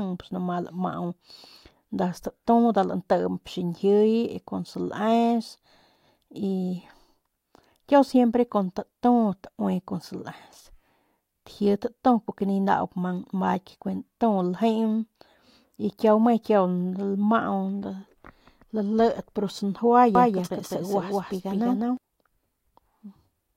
nda statu nda lantiimp xiñjiy cun sales kiau siempre cun tatu taui con sales taji tatu porque ni nau mang nmayk ndu ljeun y me kiau lamau lalidp ru sanjua kutse saguasp biu ganau.